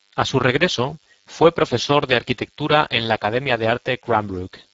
A su regreso fue profesor de arquitectura en la Academia de Arte Cranbrook.